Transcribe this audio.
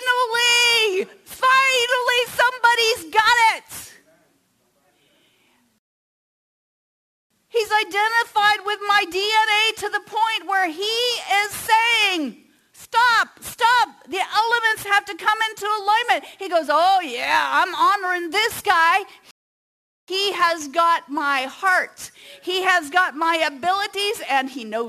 finally, finally somebody's got it. He's identified with my DNA to the point where he is saying, Stop, stop. The elements have to come into alignment. He goes, oh yeah, I'm honoring this guy. He has got my heart. He has got my abilities and he knows